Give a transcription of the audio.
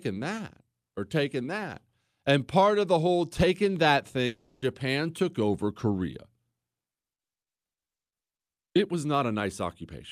that or taking that? And part of the whole taking that thing Japan took over Korea. It was not a nice occupation,